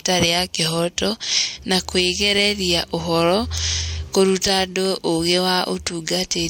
ĩtarĩ ya kĩhoto, na kwĩgereria ũhoro, kũruta andũ ũgĩ wa ũtungatĩri,